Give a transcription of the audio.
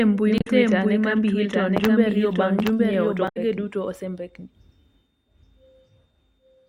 ndik ote e mbui twita ne kambi hilton jumbe ariyo bang' nyiewo to osembekni